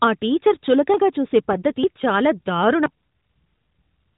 ఆ టీచర్ చులకన చూసే పద్ధతి చాలా దారుణం.